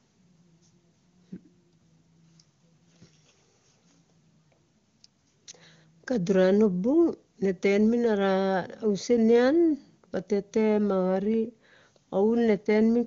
kaduranu bung netaen minin are usen nian patete ma xaris oun re taen minin,